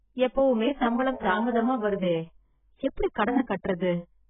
எப்பவுமே சம்பளம் தாமதமா வருதே, எப்படி கடனை கட்டுறது